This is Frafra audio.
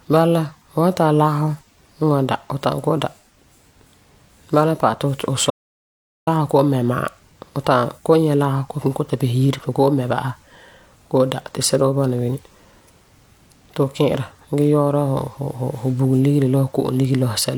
Bala la fu san tara lagefɔ n da fu ta'am kɔ'ɔm da. Bala n pa'alɛ ti fu sɔi dagi fu kɔ'ɔm mɛ ma'a. Fu ta'am kɔ'ɔm nyɛ lagefɔ kɔ'ɔm kiŋɛ ta bisɛ yire ti ba mɛ ba'asɛ ti sɛla woo bɔna bini ti fu ki'ira ge yɔɔra fu fu bugum ligeri la fu Ko'om ligeri la fu sɛla